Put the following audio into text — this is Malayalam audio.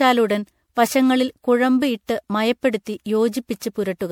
വെച്ചാലുടൻ വശങ്ങളിൽ കുഴമ്പ് ഇട്ട് മയപ്പെടുത്തി യോജിപ്പിച്ച് പുരട്ടുക